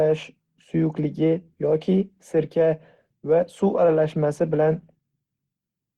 suyuqligi yoki sirka va suv aralashmasi bilan,